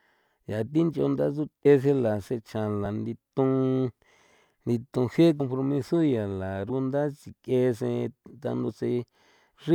ya thi nchigunda tsutheꞌe sen la tsje tsja la nditon nditon ji compromiso ya la rugunda sik'en sen tanu tsen nxrii